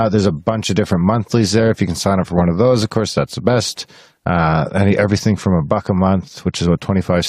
there's a bunch of different monthlies there. If you can sign up for one of those, of course, that's the best. Uh, everything from a buck a month, which is what 25